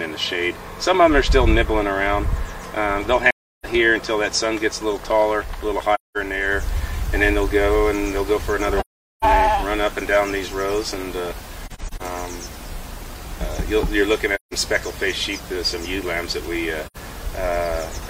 in the shade. Some of them are still nibbling around. Um, they'll hang here until that sun gets a little taller, a little higher in the air, and then they'll go and they'll go for another and they run up and down these rows and. Uh, um, uh, you are looking at speckle faced sheep, uh, some ewe lambs that we uh,